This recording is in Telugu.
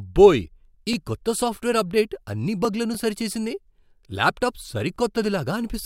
అబ్బోయ్, ఈ కొత్త సాఫ్ట్వేర్ అప్డేట్ అన్ని బగ్లను సరిచేసింది. ల్యాప్టాప్ సరికొత్తది లాగా అనిపిస్తుంది!